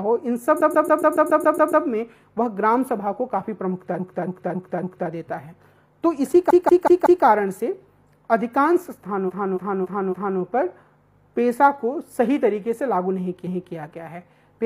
हो इन सब में वह ग्राम सभा को काफ़ी प्रमुखता देता है तो इसी कारण से अधिकांश स्थानों पर पेशा को सही तरीके से लागू नहीं किया गया है